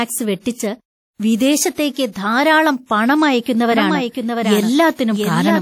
Tax വെട്ടിച്ച് വിദേശത്തേക്ക് ധാരാളം പണം അയക്കുന്നവരാണ് എല്ലാത്തിനും കാരണം.